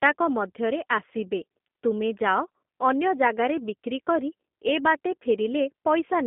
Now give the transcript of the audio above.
ଘଂଟାକ ମଧ୍ୟରେ ଆସିବେ, ତୁମେ ଯାଅ, ଅନ୍ୟ ଜାଗାରେ ବିକ୍ରୀ କରି ଏ ବାଟେ ଫେରିଲେ ପଇସା